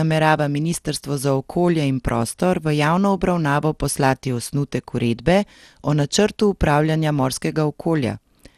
namerava ministrstvo za okolje in prostor v javno obravnavo poslati osnutek uredbe o načrtu upravljanja morskega okolja,